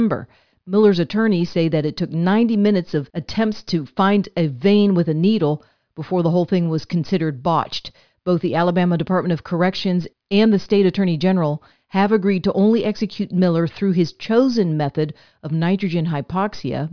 Miller's attorneys say that it took 90 minutes of attempts to find a vein with a needle before the whole thing was considered botched. Both the Alabama Department of Corrections and the state attorney general have agreed to only execute Miller through his chosen method of nitrogen hypoxia.